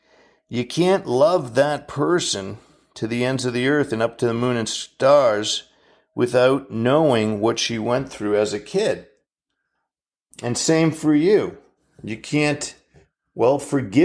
You can't love that person to the ends of the earth and up to the moon and stars without knowing what she went through as a kid. And same for you. You can't, well, forgive